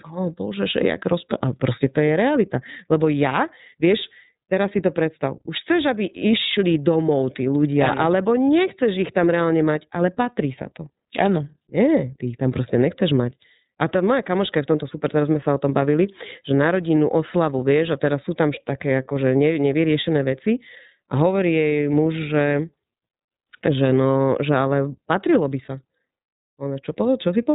oh, bože, že jak rozpráva, Ale proste to je realita. Lebo ja, vieš, teraz si to predstav. Už chceš, aby išli domov tí ľudia, ano. alebo nechceš ich tam reálne mať, ale patrí sa to. Áno. Nie, ty ich tam proste nechceš mať. A tá moja kamoška je v tomto super, teraz sme sa o tom bavili, že na rodinnú oslavu, vieš, a teraz sú tam také akože nevyriešené veci a hovorí jej muž, že, že no, že ale patrilo by sa. Ona, čo, povedal, čo si